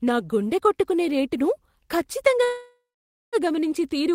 నా గుండె కొట్టుకునే రేటును ఖచ్చితంగా గమనించే తీరు